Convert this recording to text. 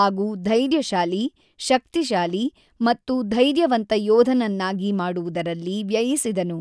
ಹಾಗೂ ಧೈರ್ಯಶಾಲಿ, ಶಕ್ತಿಶಾಲಿ ಮತ್ತು ಧೈರ್ಯವಂತ ಯೋಧನನ್ನಾಗಿ ಮಾಡುವುದರಲ್ಲಿ ವ್ಯಯಿಸಿದನು